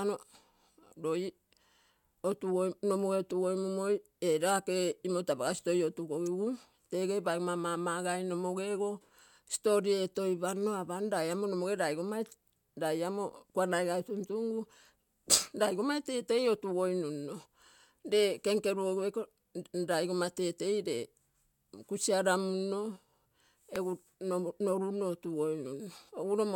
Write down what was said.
etano loi nomoge otugoi mum oi elake imoto apagasi toi otukogigu, tege paigomma mama gai nomogego satori etoipanno apam lai amo nomogego lai ama kuanaigai tumtumgu laigommai tetei otugoinumno. Le ken rugogigu eiko laigomma tetei le kusiaramuno egu, molunno otugoinumno ogulo